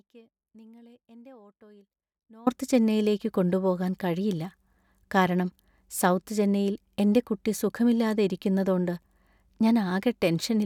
എനിക്ക് നോർത്ത് ചെന്നൈയിലേക്ക് കൊണ്ടുപോകാൻ കഴിയില്ല, കാരണം സൗത്ത് ചെന്നൈയിൽ എന്‍റെ കുട്ടി സുഖമില്ലാതെ ഇരിക്കുന്നതോണ്ട് ഞാൻ ആകെ ടെൻഷനിലാ.